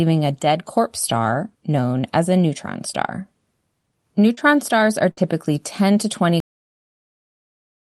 leaving a dead corpse star known as a neutron star. Neutron stars are typically 10 to 20 means